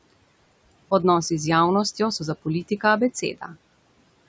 Odnosi z javnostjo so za politika abeceda.